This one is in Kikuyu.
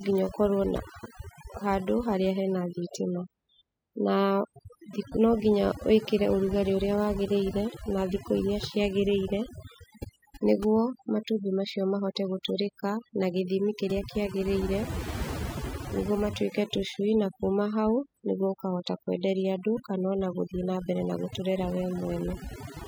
nginya ũkorwo na handũ harĩa hena thitima. Na no nginya wĩkĩre ũrugarĩ ũrĩa wagĩrĩire, na thikũ iria ciagĩrĩire nĩgwo matumbĩ macio mahote gũtũrĩka a gĩthimi kĩrĩa kĩagĩrĩire, nĩgwo matuĩke tũcui na kuma hau nĩgwo ũkahota kwenderia andũ kana ona gũthiĩ na mbere na gũtũrera we mwene.